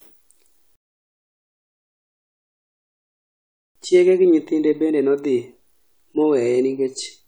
Chiege gi nyithinde bende nodhi moweye nikech